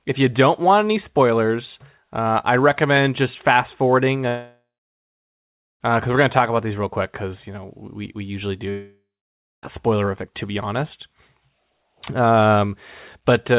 if you don't want any spoilers, uh, I recommend just fast forwarding because uh, we're going to talk about these real quick because you know we, we usually do spoilerific to be honest um, but